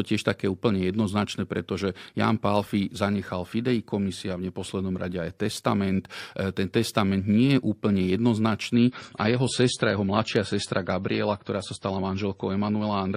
tiež také úplne jednoznačné, pretože Jan Palfi zanechal Fidei komisia v neposlednom rade aj testament. E, ten testament nie je úplne jednoznačný a jeho sestra, jeho mladšia sestra Gabriela, ktorá sa stala manželkou Emanuela